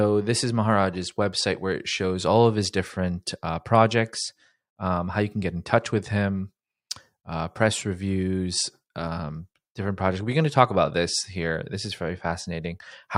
so this is Maharaj's website where it shows all of his different uh, projects, um, how you can get in touch with him, uh, press reviews, um, different projects. We're going to talk about this here. This is very fascinating.